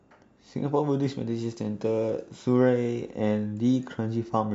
Singapore Buddhist Meditation Centre Surrey and D'Kranji Farm